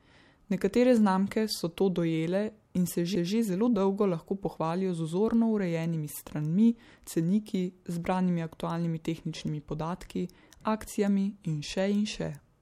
Nekatere znamke so to dojele in se že zelo dolgo lahko pohvalijo z vzorno urejenimi stranmi, ceniki, zbranimi aktualnimi tehničnimi podatki, akcijami in še in še.